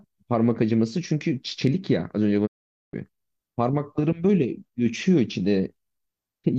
parmak acıması çünkü çelik ya az önce gibi. Parmaklarım böyle göçüyor içinde